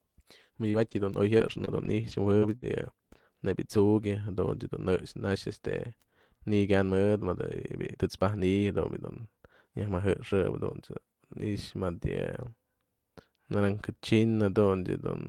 Mëdyëbë ja'at oygëxnë i'ixë jë'ëwëp yë nebya yë tsu'ukyë jadun dun një'ëx ana'ax este ni'iy kyan mëdë yë bi'i të'ëts pajk ni'iy jadun bi'i dun myaj më jëxë'ëp dunt's i'ixë ma'ad yë naranja china jadunt's yë dun